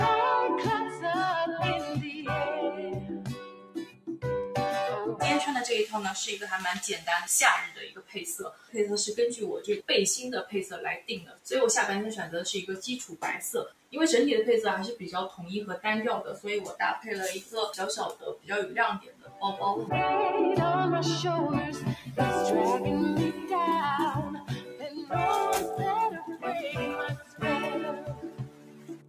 这一套呢是一个还蛮简单夏日的一个配色，配色是根据我这个背心的配色来定的，所以我下半身选择的是一个基础白色因为整体的配色还是比较统一和单调的，所以我搭配了一个小小的比较有亮点的包包。